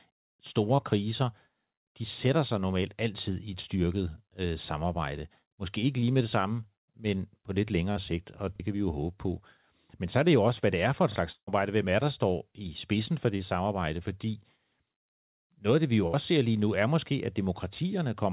store kriser, de sætter sig normalt altid i et styrket øh, samarbejde. Måske ikke lige med det samme, men på lidt længere sigt, og det kan vi jo håbe på. Men så er det jo også, hvad det er for et slags samarbejde. Hvem er der står i spidsen for det samarbejde? Fordi noget af det, vi jo også ser lige nu, er måske, at demokratierne kommer